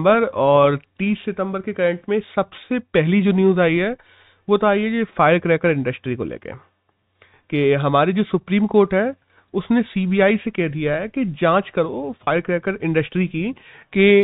और तीस सितंबर के करंट में सबसे पहली जो न्यूज़ आई है वो तो आई है ये फायर क्रैकर इंडस्ट्री को लेके कि हमारी जो सुप्रीम कोर्ट है उसने सीबीआई से कह दिया है कि जांच करो फायर क्रैकर इंडस्ट्री की कि